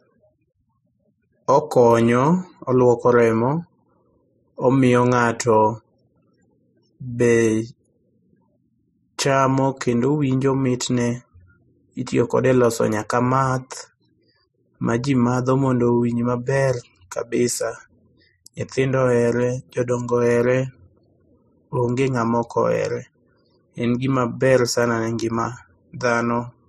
Okonyo oluoko remo omiyo ng'ato be chamo kendo winjo mitne itiyo kode e loso math majii madho mondo owinj maber. Nyithindo ohere, jodongo ohere onge ng'ama ok ohere . En gima ber sana ne ngima dhano